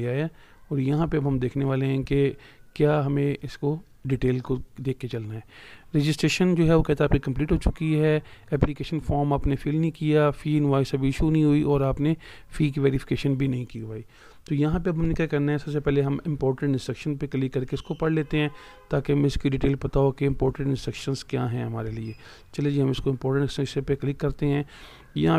आया और यहाँ पे अब हम देखने वाले हैं कि क्या हमें इसको डिटेल को देख के चलना है रजिस्ट्रेशन जो है वो कहता है आपकी कंप्लीट हो चुकी है एप्लीकेशन फॉर्म आपने फिल नहीं किया फ़ी इनवाइस अभी इशू नहीं हुई और आपने फ़ी की वेरिफिकेशन भी नहीं की हुई तो यहाँ पे अब हमने क्या करना है सबसे पहले हम इंपॉर्टेंट इंस्ट्रक्शन पे क्लिक करके इसको पढ़ लेते हैं ताकि हमें इसकी डिटेल पता हो कि इंपॉर्टेंट इंस्ट्रक्शन क्या हैं हमारे लिए चले जी हम इसको इंपॉर्टेंट इंस्ट्रक्शन पर क्लिक करते हैं यहाँ